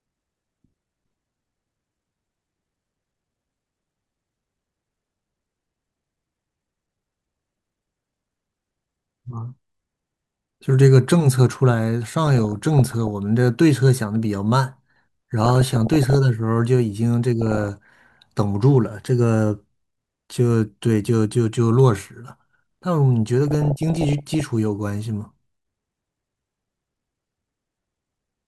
就是这个政策出来，上有政策，我们的对策想的比较慢，然后想对策的时候就已经这个等不住了，这个就对，就就就落实了。但你觉得跟经济基础有关系吗？